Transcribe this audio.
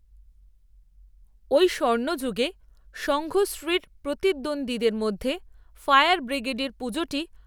ওই স্বর্ণযুগে, সঙ্ঘশ্রীর প্রতিদ্বন্দ্বীদের মধ্যে, ফায়ার ব্রিগেডের পুজোটি